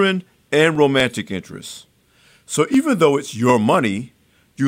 and romantic interests. So even though it's your money, you